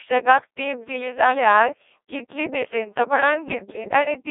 tip दिली जाल्यार कितली देसेंतपणान घेतली ताणे